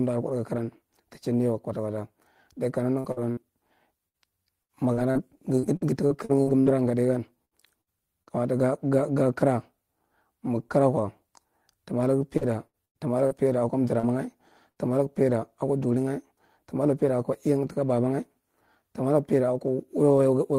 amda are kuɗa ga karam ta chindi wa kwata kwata. Dayi ka naga nankaro’an, makana ga- gataka karnga amdara nga ɗai gan, kamata ga- ga- ga kara, mig kara kwa ta mwalag paida, ta mwalag paida ake amzaramanga, ta mwalag paida akwa duminga, ta mwalag paida akwa iyang taka babanga, ta mwa lag paida akwa wai-